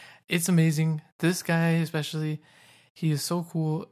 it's amazing. This guy, especially, he is so cool.